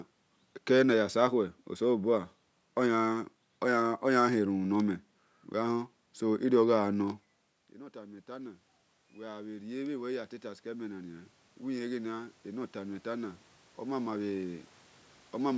kenayasakhue oselobua oyan herumu nor mel so irio gha nor enota nime tana wel gha bhe rie bhe nuwel yatota sikemena nia